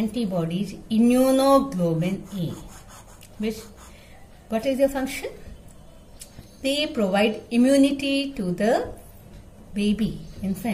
antibodies immunoglobulin A. Which, what is your function? They provide immunity to the baby, infant.